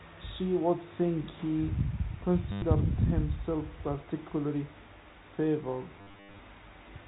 She would think he considered himself particularly favored.